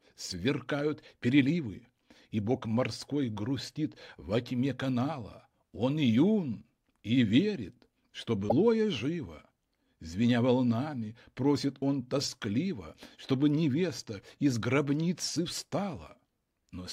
сверкают переливы, и бог морской грустит во тьме канала. Он юн и верит, что былое живо. Звеня волнами, просит он тоскливо, чтобы невеста из гробницы встала. Но